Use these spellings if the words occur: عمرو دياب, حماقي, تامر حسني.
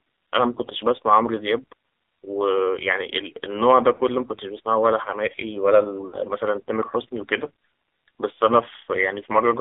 انا ما كنتش بسمع عمرو دياب ويعني ال- النوع ده كله ما كنتش بسمعه ولا حماقي ولا ال- مثلا تامر حسني وكده بس انا في يعني في مره